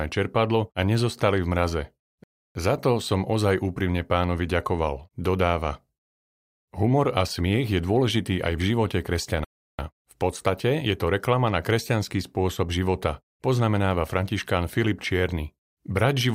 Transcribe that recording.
čerpadlo a nezostali v mraze. Za to som ozaj úprimne pánovi ďakoval, dodáva. Humor a smiech je dôležitý aj v živote kresťana. V podstate je to reklama na kresťanský spôsob života, Poznamenáva františkán Filip Čierny. Brať